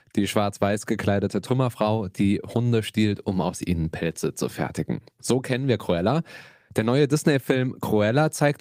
die schwarz-weiß gekleidete Trümmerfrau, die Hunde stiehlt, um aus ihnen Pelze zu fertigen. So kennen wir Cruella. Der neue Disney-Film Cruella zeigt